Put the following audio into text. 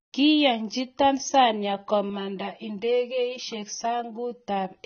kiiyanji Tanzania komanda ndegeisiek sangutab